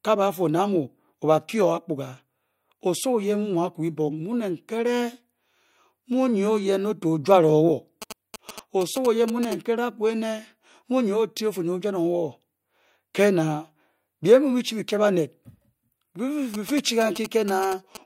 aku